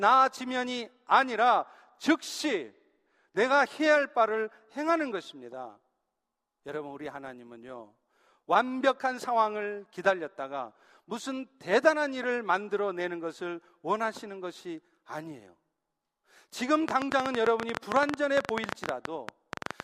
나아지면이 아니라 즉시 내가 해야 할 바를 행하는 것입니다. 여러분, 우리 하나님은요, 완벽한 상황을 기다렸다가 무슨 대단한 일을 만들어내는 것을 원하시는 것이 아니에요. 지금 당장은 여러분이 불완전해 보일지라도